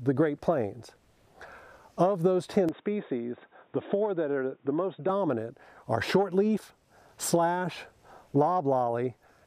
the Great Plains. Of those 10 species, the four that are the most dominant are shortleaf, slash, loblolly,